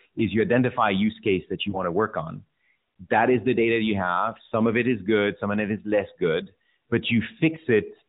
is you identify a use case that you want to work on that is the data you have some of it is good some of it is less good but you fix it